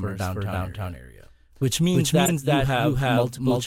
commerce for a downtown area, which means that you have multiple